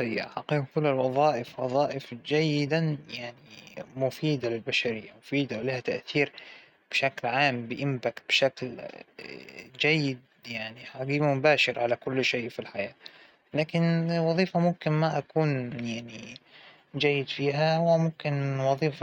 رومانسى بعينه يحضرنى الآن، لكن أعتقد أن جد فى مواقف كثيرة فى العموم أعتبرها رومانسية جدا، يوم تحصل زوج يدعم زوجته بمرضها، زوجة توقف بجنب زوجها بنجاحه ، اثنين يدعمون بعض، إخوان فى العموم يدعمون بعض